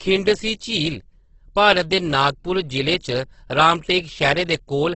खिंडसी झील भारत दे नागपुर जिले च रामटेक शैह्‌रै दे कोल